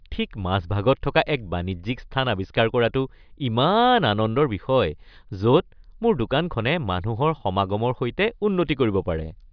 ঠিক মাজভাগত থকা এক বাণিজ্যিক স্থান আৱিষ্কাৰ কৰাটো ইমান আনন্দৰ বিষয়, য'ত মোৰ দোকানখনে মানুহৰ সমাগমৰ সৈতে উন্নতি কৰিব পাৰে।